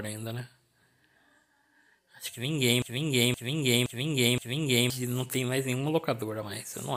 ainda, né? Acho que ninguém não tem mais nenhuma locadora mais, eu não